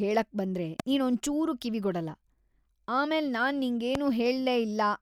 ಹೇಳಕ್ ಬಂದ್ರೆ ನೀನ್ ಒಂಚೂರೂ‌ ಕಿವಿಗೊಡಲ್ಲ, ಆಮೇಲ್ ನಾನ್ ನಿಂಗೇನೂ ಹೇಳೇ ಇಲ್ಲ